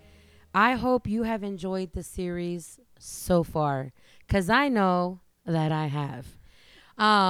I hope you have enjoyed the series so far because I know that I have.